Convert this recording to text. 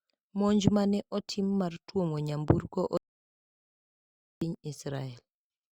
Monj ma ne otim mar tuomo nyamburko piny Israel.